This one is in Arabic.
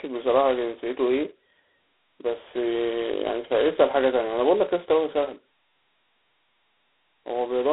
بصراحة جنسيته ايه بس آه، يعني فاسأل حاجة تانية انا بقول لك يا اسطى هو سهل هو بيضاني